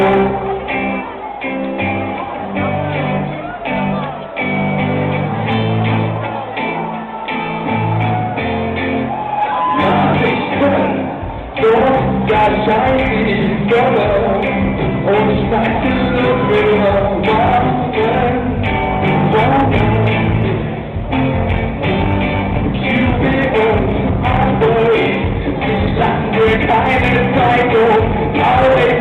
got shiny color cycle, how it